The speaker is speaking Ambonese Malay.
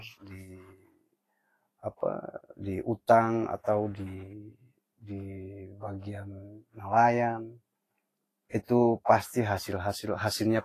apa? Di utang, atau di bagian nelayan itu pasti hasil-hasil, hasilnya